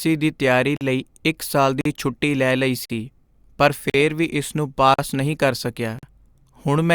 ਦੀ ਤਿਆਰੀ ਲਈ ਇੱਕ ਸਾਲ ਦੀ ਛੁੱਟੀ ਲੈ ਲਈ ਸੀ ਪਰ ਫਿਰ ਵੀ ਇਸ ਨੂੰ ਪਾਸ ਨਹੀਂ ਕਰ ਸਕਿਆ। ਹੁਣ ਮੈਂ